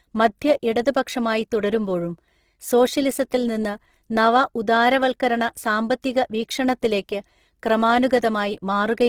മദ്ധ്യ ഇടതുപക്ഷമായി തുടരുമ്പോഴും സോഷ്യലിസത്തില്‍ നിന്ന് നവ ഉദാരവത്കരണ സാമ്പത്തിക വീക്ഷണത്തിലേക്ക് ക്രമാനുഗതമായി മാറുകയുണ്ടായി